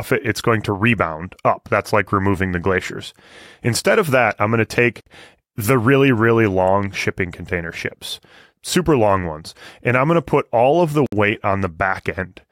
off it, it's going to rebound up. That's like removing the glaciers. Instead of that, I'm going to take the really, really long shipping container ships, super long ones, and I'm going to put all of the weight on the back end